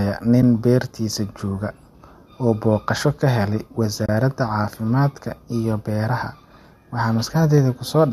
nin beertiisa jooga, oo booqasho ka helay Wasaaradda Caafimaadka iyo beeraha, waxa maskaxdayda kusoo